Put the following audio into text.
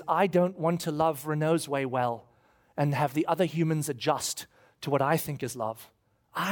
I don't want to love Renault's way well and have the other humans adjust to what I think is love. I